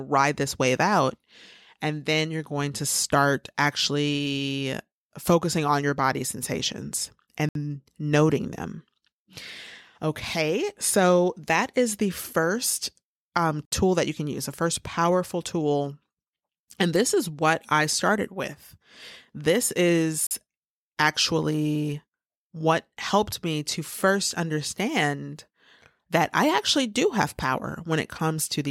ride this wave out. And then you're going to start actually focusing on your body sensations and noting them. Okay, so that is the first um, tool that you can use, the first powerful tool. And this is what I started with. This is actually what helped me to first understand that I actually do have power when it comes to